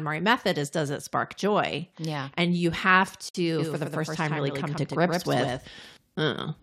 KonMari method is does it spark joy? Yeah. And you have to, for the first time, really come to grips with, uh,